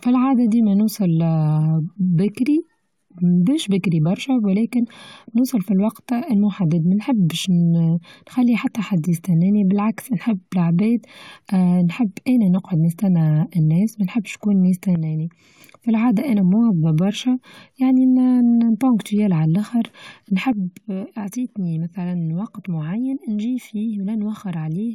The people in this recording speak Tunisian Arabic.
كالعادة ديما نوصل بكري بيش بكري برشا ولكن نوصل في الوقت المحدد ما نحبش نخلي حتى حد يستناني بالعكس نحب العباد آآ نحب أنا نقعد نستمع الناس ما نحبش كون يستناني، في العادة أنا موهبة برشا يعني نبوت ليال عالاخر، نحب اه عطيتني مثلا وقت معين أنيچى فيه ولا نوخر عليه